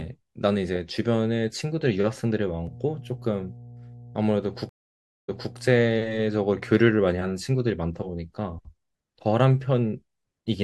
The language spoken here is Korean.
나는 이제 주변에 친구들 유학생들이 많고 조금 아무래도 국제적으로 교류를 많이 하는 친구들이 많다 보니까 덜한 편이긴